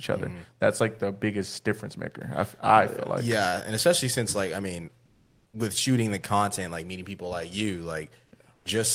each other. Mm-hmm. That's like the biggest difference maker. I, I uh, feel like yeah, and especially since like I mean, with shooting the content, like meeting people like you, like just